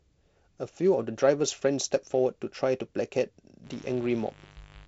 A few of the driver's friends stepped forward to try to placate the angry mob